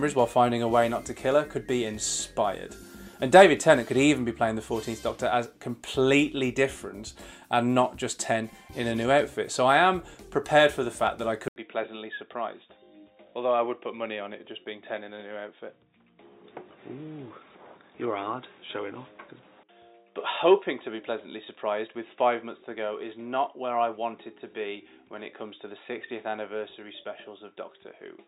while finding a way not to kill her could be inspired. And David Tennant, could even be playing the 14th Doctor as completely different and not just 10 in a new outfit? So I am prepared for the fact that I could be pleasantly surprised. Although I would put money on it just being 10 in a new outfit. Ooh, you're hard showing off. But hoping to be pleasantly surprised with five months to go is not where I wanted to be when it comes to the 60th anniversary specials of Doctor Who.